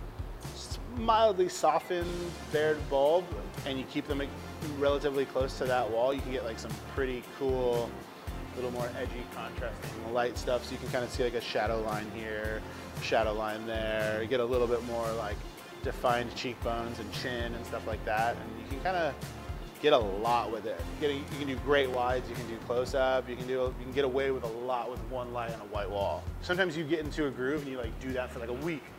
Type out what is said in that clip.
mildly softened bared bulb and you keep them relatively close to that wall, you can get like some pretty cool a little more edgy contrasting the light stuff. So you can kind of see like a shadow line here, shadow line there. You get a little bit more like defined cheekbones and chin and stuff like that. And you can kind of get a lot with it. You, you, can do great wides, you can do close up, you can do you can get away with a lot with one light on a white wall. Sometimes you get into a groove and you like do that for like a week